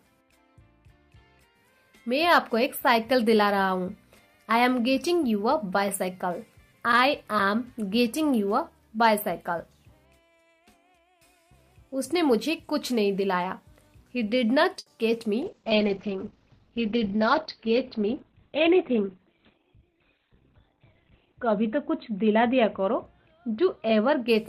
मैं आपको एक साइकिल दिला रहा हूँ I am getting you a bicycle I am getting you a bicycle उसने मुझे कुछ नहीं दिलाया he did not get me anything he did not get me anything कभी तो कुछ दिला दिया करो डू एवर गेट